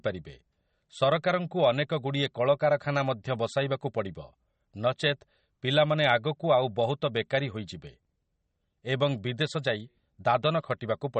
କରିପାରିବେ । ସରକାରଙ୍କୁ ଅନେକଗୁଡ଼ିଏ କଳକାରଖାନା ମଧ୍ୟ ବସାଇବାକୁ ପଡ଼ିବ, ନଚେତ୍, ପିଲାମାନେ ଆଗକୁ ଆଉ ବହୁତ ବେକାରୀ ହୋଇଯିବେ ଏବଂ ବିଦେଶ ଯାଇ ଦାଦନ ଖଟିବାକୁ